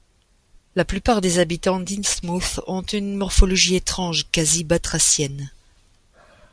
La plupart des habitants d'Innsmouth ont une morphologie étrange, quasi-batracienne.